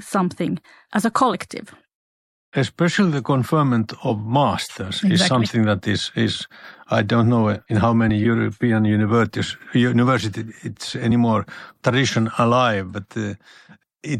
something as a collective. Especially the conferment of masters exactly. is something that is, is I don't know in how many European universities, university it's anymore tradition alive, but uh, it